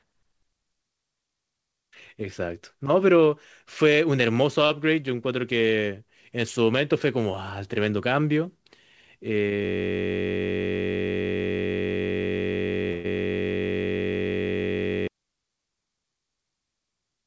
Exacto. No, pero fue un hermoso upgrade. Yo encuentro que en su momento fue como, ah, tremendo cambio. Eh,